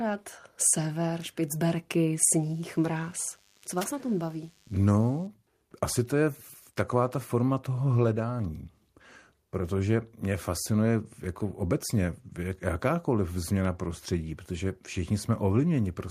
rád sever, špicberky, sníh, mráz? Co vás na tom baví? No, asi to je taková ta forma toho hledání. Protože mě fascinuje jako obecně jakákoliv změna prostředí, protože všichni jsme ovlivněni